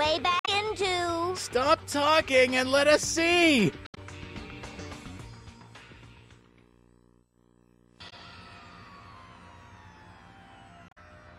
way back into. Stop talking and let us see!